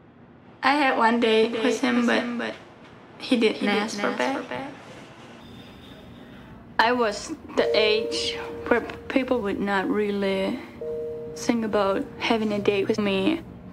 I had one date with him, but he didn't ask for back. I was the age where people would not really think about having a date with me,